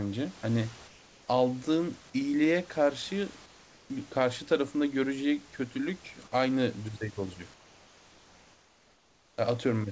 bence. Hani aldığın iyiliğe karşı karşı tarafında göreceği kötülük aynı düzeyde olacak. E, Atıyorum